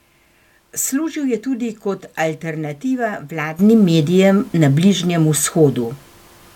Služil je tudi kot alternativa vladnim medijem na Bližnjem vzhodu.